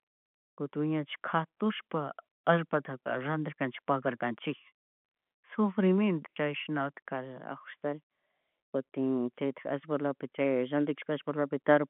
kuti wiñachishpa katushpa allpataka randirkanchik pagarkanchik, sufirmmiento, chashna utka ajustarin, kutin chaytik allpalaitk chay randikushka allpalatik